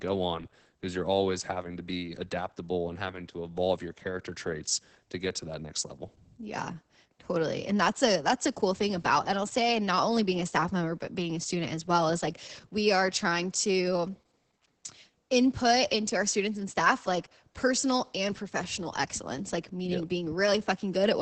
go on because you're always having to be adaptable and having to evolve your character traits to get to that next level. Yeah. Totally. And that's a that's a cool thing about and I'll say not only being a staff member but being a student as well is like we are trying to input into our students and staff like personal and professional excellence like meaning yep. being really fucking good at